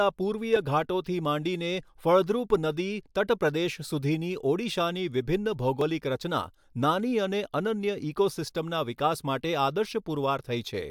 પૂર્વીય ઘાટોથી માંડીને ફળદ્રુપ નદી તટપ્રદેશ સુધીની ઓડિશાની વિભિન્ન ભૌગોલિક રચના નાની અને અનન્ય ઇકોસિસ્ટમના વિકાસ માટે આદર્શ પુરવાર થઈ છે.